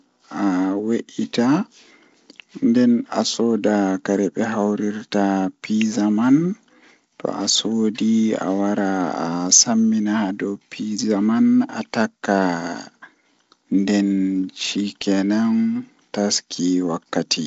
woni hakkila be ummatoore woni nderwuro ummtoore nder wuro kambe woni gomnati hakkila be